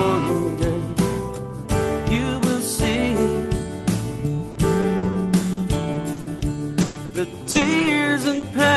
one day you will see The tears and